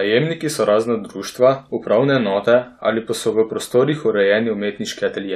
Najemniki so razna društva, upravne enote ali pa so v prostorih urejeni umetniški ateljeji.